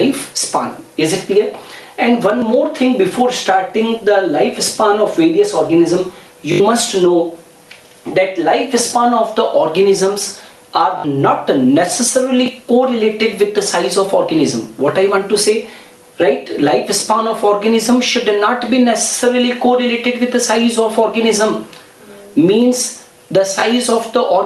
life span. Is it clear? And one more thing before starting the lifespan of various organism, you must know that lifespan of the organisms are not necessarily correlated with the size of organism. What I want to say, right? Lifespan of organism should not be necessarily correlated with the size of organism. Means the size of the